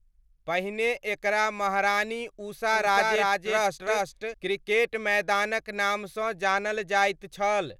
पहिने एकरा महारानी उषाराजे ट्रस्ट क्रिकेट मैदानक नामसँ जानल जाइत छल।